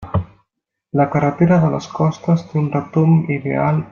La carretera de les Costes té un retomb ideal